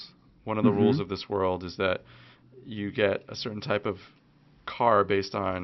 One of the mm-hmm. rules of this world is that you get a certain type of car based on